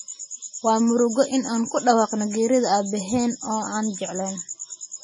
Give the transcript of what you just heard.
Waa murugo in aan ku dhawaaqno geerida aabaheen oo aan jeclaa